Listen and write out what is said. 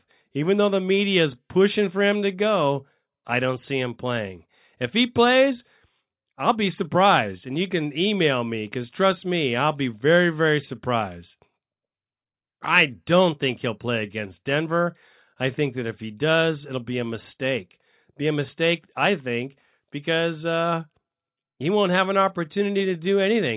Even though the media is pushing for him to go, I don't see him playing. If he plays, I'll be surprised. And you can email me because trust me, I'll be very, very surprised. I don't think he'll play against Denver. I think that if he does, it'll be a mistake. Be a mistake, I think, because uh, he won't have an opportunity to do anything